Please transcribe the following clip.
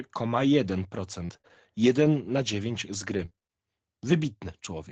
11,1%. 1 na 9 z gry. Wybitny człowiek.